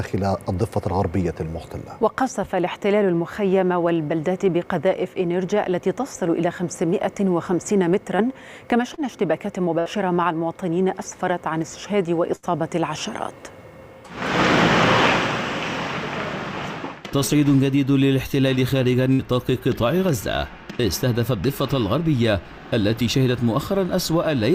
داخل الضفة الغربية المحتلة وقصف الاحتلال المخيم والبلدات بقذائف إنرجا التي تصل إلى 550 مترا كما شن اشتباكات مباشرة مع المواطنين أسفرت عن استشهاد وإصابة العشرات تصعيد جديد للاحتلال خارج نطاق قطاع غزة استهدف الضفة الغربية التي شهدت مؤخرا أسوأ